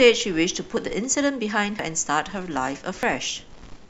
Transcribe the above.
said she wished to put incident behind and start her life afresh